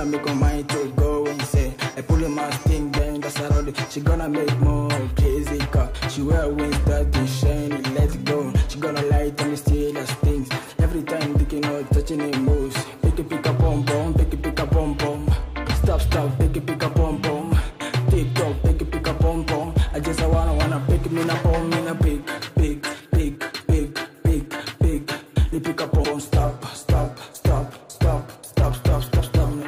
make her mind to go insane. I pull a my thing, they send us around. It. She gonna make more crazy car. She wear wings that is shiny. Let's go. She gonna light and steal us things. Every time thinking of touching it moves. Pick it, pick up, boom, boom, pick it, pick up. I wanna pick me na oh me na big big big big big big pick a pom pom stop stop stop stop stop stop stop stop Ni